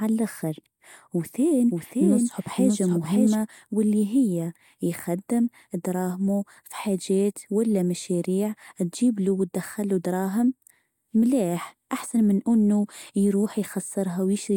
على الأخر وثان نصحوا بحاجه مهمه واللي هي يخدم دراهمه فحاجات ولا مشاريع تجيب له وتدخله دراهم ملاح أحسن من انه يروح يخسرها ويشتري